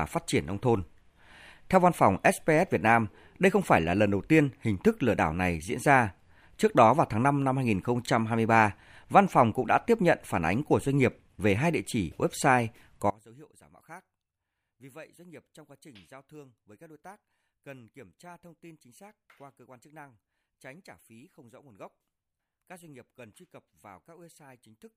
Phát triển Nông thôn. Theo văn phòng SPS Việt Nam, đây không phải là lần đầu tiên hình thức lừa đảo này diễn ra. Trước đó vào tháng 5 năm 2023, văn phòng cũng đã tiếp nhận phản ánh của doanh nghiệp về hai địa chỉ website có dấu hiệu giả mạo khác. Vì vậy, doanh nghiệp trong quá trình giao thương với các đối tác cần kiểm tra thông tin chính xác qua cơ quan chức năng, tránh trả phí không rõ nguồn gốc. Các doanh nghiệp cần truy cập vào các website chính thức